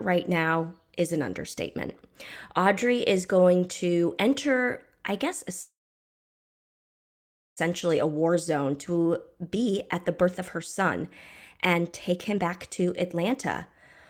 right now is an understatement. Audrey is going to enter, I guess, essentially a war zone to be at the birth of her son and take him back to Atlanta.